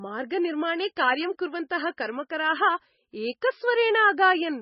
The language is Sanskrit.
मार्गनिर्माणे कार्यं कुर्वन्तः कर्मकराः एकस्वरेण अगायन्।